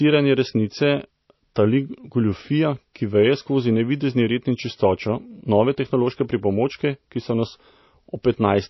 seciranje resnice tali goljufija, ki veje skozi navidezni red in čistočo, nove tehnološke pripomočke, ki so nas opetnajstili